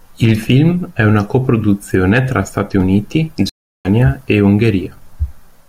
Il film è una co-produzione tra Stati Uniti, Germania e Ungheria.